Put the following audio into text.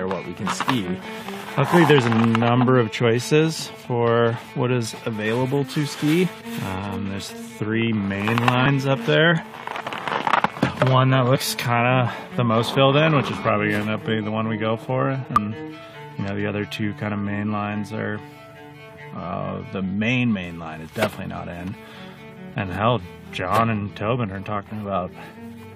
what we can ski. Luckily, there's a number of choices for what is available to ski. Um, there's three main lines up there. One that looks kind of the most filled in, which is probably going to end up being the one we go for. And then, you know, the other two kind of main lines are uh, the main, main line is definitely not in. And hell, John and Tobin are talking about